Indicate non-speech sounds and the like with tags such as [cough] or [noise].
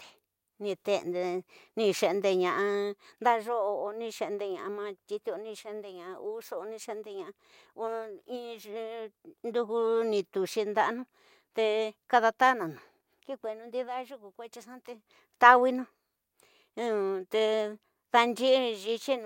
[noise] ni tende, ni xende ña'a ndayo'o o ni xende ña'a niatyti, oni xe'nde ña'a uuxu, o ni xe'ndeña o in nduju ni tuxi ndana'a te kada tanana ki kuena ndida yuku kuetyinxa te tawiniu [hesitation] te danyi yityinu